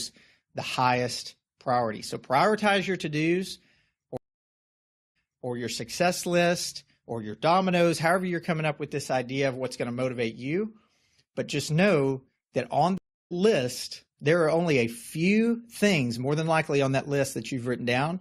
the highest priority. So prioritize your to dos or your success list or your dominoes, however you're coming up with this idea of what's going to motivate you. But just know that on list, there are only a few things, more than likely on that list that you've written down,